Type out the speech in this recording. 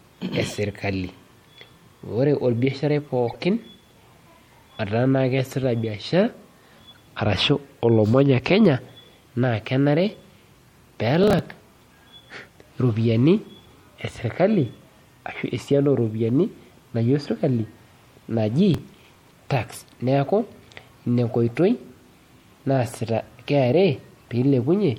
esirkali ore orbiasharai pookin otaa naa keasita biashara arashu olomanya kenya naa kenare peelak iropiyiani esirkali ashu esian oropiani nayieu sirkali naji tax neeku inenkoitoi naasita KRA peilepunyie